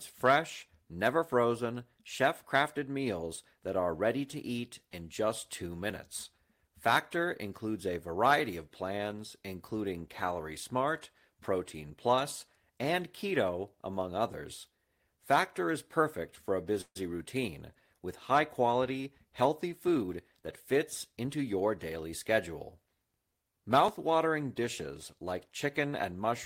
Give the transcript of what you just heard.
fresh, never frozen, chef crafted meals that are ready to eat in just two minutes. Factor includes a variety of plans, including Calorie Smart, Protein Plus, and Keto, among others. Factor is perfect for a busy routine with high quality, healthy food that fits into your daily schedule. Mouth-watering dishes like chicken and